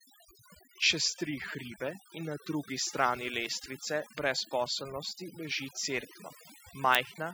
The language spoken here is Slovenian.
Čez tri hribe in na drugi strani lestvice brezposelnosti leži Cerkno, majhna